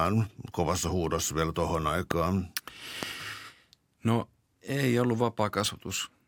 kovassa huudossa vielä tuohon aikaan? No ei ollut vapaa kasvatus